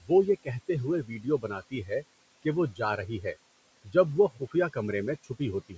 وہ یہ کہتے ہوئے ویڈیو بناتی ہے کہ وہ جا رہی ہے جب وہ خفیہ کمرے میں چھپی ہوتی